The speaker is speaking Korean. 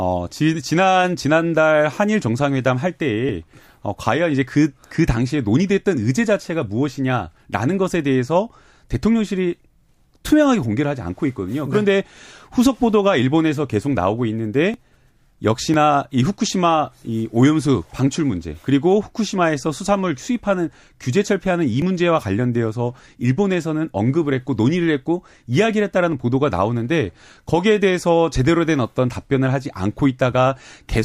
어, 지, 지난 지난달 한일 정상회담 할 때에 어, 과연 이제 그그 그 당시에 논의됐던 의제 자체가 무엇이냐라는 것에 대해서 대통령실이 투명하게 공개를 하지 않고 있거든요. 네. 그런데 네. 후속 보도가 일본에서 계속 나오고 있는데 역시나 이 후쿠시마 이 오염수 방출 문제 그리고 후쿠시마에서 수산물 수입하는 규제 철폐하는 이 문제와 관련되어서 일본에서는 언급을 했고 논의를 했고 이야기를 했다라는 보도가 나오는데 거기에 대해서 제대로 된 어떤 답변을 하지 않고 있다가